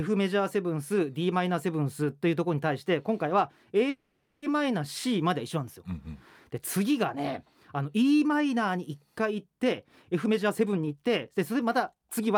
f メジャーセブンス d マイナーセブンスというところに対して今回は a マイナー c まで一緒なんですよ、うんうん、で次がねあの e マイナーに1回行って f メジャーセブンに行ってでそれまた次は